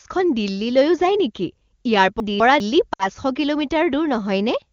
বাছখন দিল্লীলৈও যায় নেকি? ইয়াৰ পৰা দিল্লী পাঁচ শ কিলোমিটাৰ দূৰ নহয়নে?